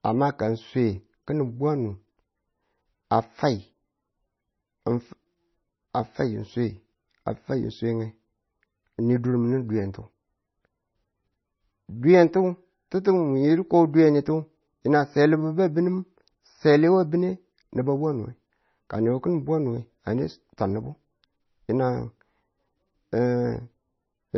amma ka ng swe ki̱ning bwanu a fai ng a fai ng swe a fai ng swe ng ni durminu duyenti. duyenti titi mwan du ko duyenitu yinang selibu ba bi̱ne sele wa bi̱ne naba bwanu ka a ne kinin bwenu we a ne s- tan nubu yinang